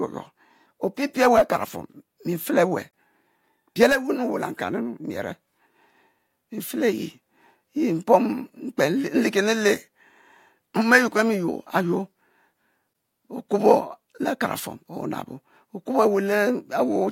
nyuo-yuor opie pie awu akarafuom mi enfe la aweh, piel ewu nnu weh lenkan nnu, mi are mi nfe le yi ye mpom nlekenn le mom a'yuo kemi yuar okubo le akarafuom onabo